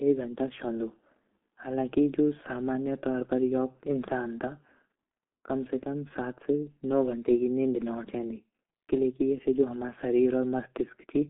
छः घंटा सिंदो हालांकि यूको सामान्य तौर पर इंसान तै कम से कम सात से नौ घंटा की नींद लीण चैंद। किलैकी यो से हमर शरीर और मस्तिष्क च